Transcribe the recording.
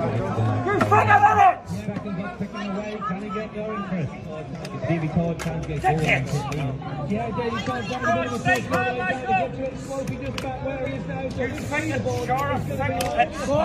You're fucking Michael got taken away, trying to get your interest. Davey Todd trying to get going. Yeah, Davey Todd down the middle of the first ball, trying it. Slopey just back where is now. So you freaking ball. You're a freaking idiot. Go